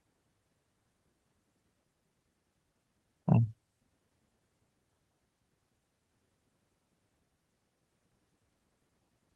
mm.